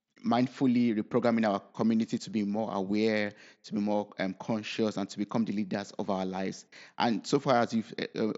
mindfully reprogramming our community to be more aware, to be more um, conscious, and to become the leaders of our lives. And so far as you've uh, uh,